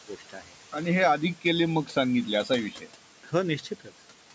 गोष्ट आहे आणि हे अधिक केले मग सांगितले असा विषय हो निश्चितच